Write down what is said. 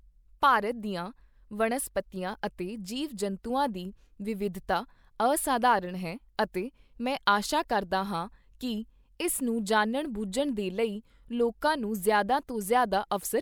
ਭਾਰਤ ਦੀਆ ਵਣਸਪਤੀਆਂ ਅਤੇ ਜੀਵ ਜੰਤੂਆਂ ਦੀ ਵਿਵਿਧਤਾ ਅਸਾਧਾਰਣ ਹੈ, ਅਤੇ ਮੈਂ ਆਸ਼ਾ ਕਰਦਾ ਹਾਂ ਕੀ ਇਸ ਨੂੰ ਜਾਣਨ ਬੂਝਣ ਦੇ ਲਈ ਲੋਕਾਂ ਨੂੰ ਜ਼ਿਆਦਾ ਤੋਂ ਜ਼ਿਆਦਾ ਅਵਸਰ